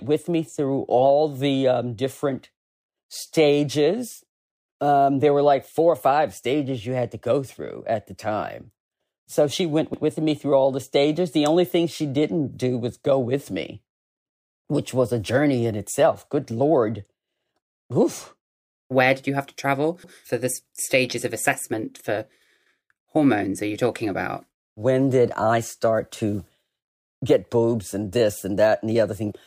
with me through all the um, different stages um, there were like four or five stages you had to go through at the time. So she went with me through all the stages. The only thing she didn't do was go with me, which was a journey in itself. Good Lord. Oof. Where did you have to travel for the stages of assessment for hormones are you talking about? When did I start to get boobs and this and that and the other thing?